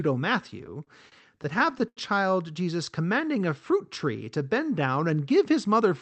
Matthew, that have the child Jesus commanding a fruit tree to bend down and give his mother